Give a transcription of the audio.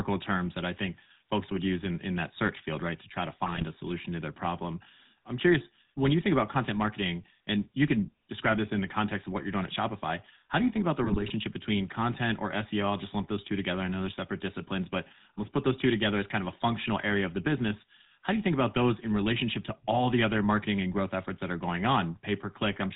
terms that I think folks would use in, in that search field, right? To try to find a solution to their problem. I'm curious when you think about content marketing, and you can describe this in the context of what you're doing at Shopify. How do you think about the relationship between content or SEO? I'll just lump those two together. I know they're separate disciplines, but let's put those two together as kind of a functional area of the business. How do you think about those in relationship to all the other marketing and growth efforts that are going on? Pay per click, I'm